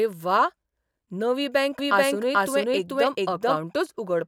व्वा! नवीं बँक आसुनूय तुवें एकदम अकावंटच उगडपाचे